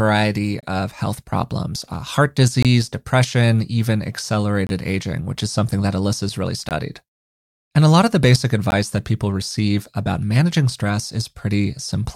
variety of health problems uh, heart disease, depression, even accelerated aging, which is something that Elissa's really studied. And a lot of the basic advice that people receive about managing stress is pretty